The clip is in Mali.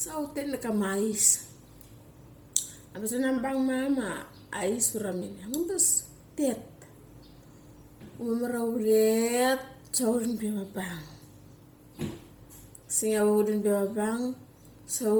Sa utet nakama aio, angabas una bang mara ama ais ura minia. Angabas utet. Mamar ia utet sa uran ve va bang. Sa udan ve va bang, sa